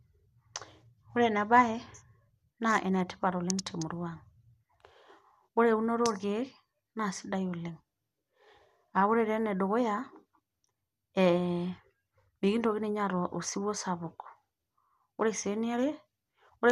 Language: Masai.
Ore enaa bae naa enetipat oleng' te murua. Ore eunoto ookiek, naa sidai oleng'. A ore taa ene dukuya, mikintoki ninye aatayu osipie sapuk. Ore sii ene are, ore